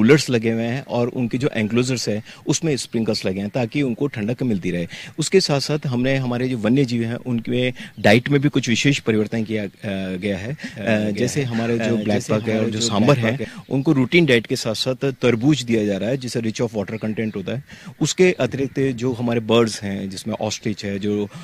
coolers लगे हुए हैं और उनके जो एंक्लोजर्स हैं उसमें स्प्रिंकल्स लगे हैं ताकि उनको ठंडक मिलती मिलती रहे उसके साथ साथ हमने हमारे जो वन्य जीव हैं उनके डाइट में भी कुछ विशेष परिवर्तन किया गया है जैसे हमारे जो ब्लैक पक है और जो सांबर हैं उनको रूटीन डाइट के साथ साथ तरबूज दिया जा रहा है जिससे रिच ऑफ वाटर कंटेंट होता है उसके अतिरिक्त जो हमारे बर्ड्स हैं जिसमें ऑस्ट्रिच है जो